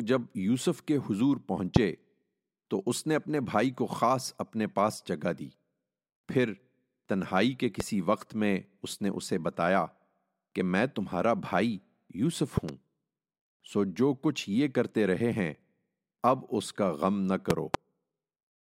جب یوسف کے حضور پہنچے تو اس نے اپنے بھائی کو خاص اپنے پاس جگہ دی پھر تنہائی کے کسی وقت میں اس نے اسے بتایا کہ میں تمہارا بھائی یوسف ہوں سو جو کچھ یہ کرتے رہے ہیں اب اس کا غم نہ کرو